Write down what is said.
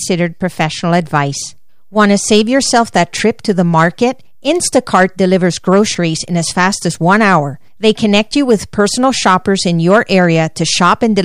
considered professional advice. Want to save yourself that trip to the market? Instacart delivers groceries in as fast as one hour they connect you with personal shoppers in your area to shop and